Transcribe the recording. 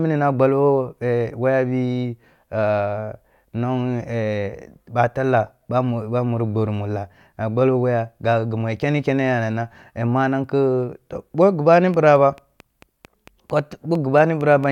mini na gɓolo eh waya ɓhi nung eh ba talla eh ɓha, ɓha muri gɓerum a lah, a gɓalo waya ga ghi mu ya kene kene a nanah, manang khi ɓoh ghi ɓani ɓira ba ɓoh tigh, ɓoh ghi ɓani ɓira ba